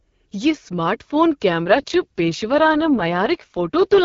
یہ smart phone camera چھ پیشورانہٕ معیارٕکۍ فوٹو